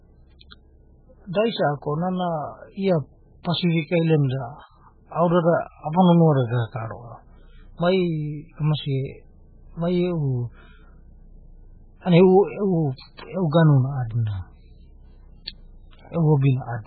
Daisa’aku ko nana ia pacific ailenda aodada ava nonoa da gaga rea’va mai kamasia mai e’u, a’anana e’u, e’u ganuna a’adina, e’u hobi na a’adina e’u ganuna a’adina. e’u hobi na a’adina